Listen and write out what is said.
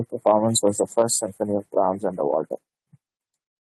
performance was the First Symphony of Brahms under Walter.